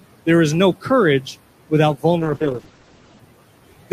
there is no courage without vulnerability.